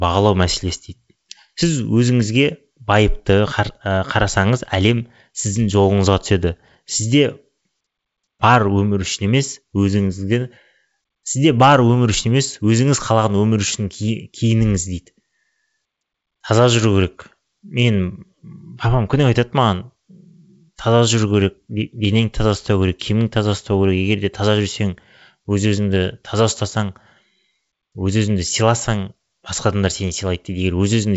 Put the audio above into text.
бағалау мәселесі дейді сіз өзіңізге байыпты қар, ә, қарасаңыз әлем сіздің жолыңызға түседі сізде бар өмір үшін емес өзіңізге сізде бар өмір үшін емес өзіңіз қалаған өмір үшін ки, киініңіз дейді таза жүру керек мен папам күні айтады маған таза жүру керек денеңді таза ұстау керек киіміңді таза ұстау керек егер де таза жүрсең өз өзіңді таза ұстасаң өз өзіңді сыйласаң басқа адамдар сені сыйлайды дейді егер өз өзіңді